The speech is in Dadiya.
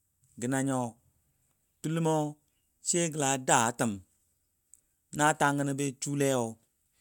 gə na nyo tʊlʊmo se gəla dama tam na tangəno ba sulei